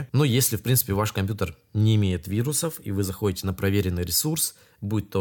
Но если, в принципе, ваш компьютер не имеет вирусов, и вы заходите на проверенный ресурс, будь то